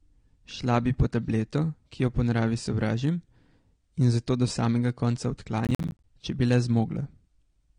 Šla bi po tableto, ki jo po naravi sovražim in zato do samega konca odklanjam, če bi le zmogla.